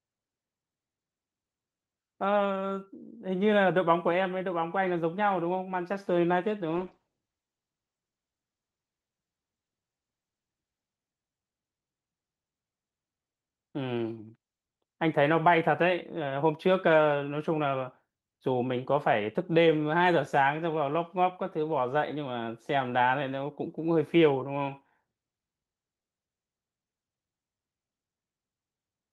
ờ, hình như là đội bóng của em với đội bóng của anh là giống nhau đúng không Manchester United đúng không ừ. anh thấy nó bay thật đấy Ờ, hôm trước ờ, nói chung là dù mình có phải thức đêm 2 giờ sáng xong vào lóp ngóp các thứ bỏ dậy nhưng mà xem đá này nó cũng cũng hơi phiêu đúng không